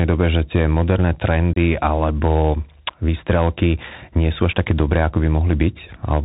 dobe, že tie moderné trendy alebo výstrelky nie sú až také dobré, ako by mohli byť? Alebo